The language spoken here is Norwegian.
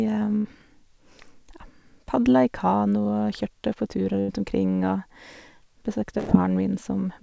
ja, padla i kano og kjørte på turer rundt omkring og besøkte faren min som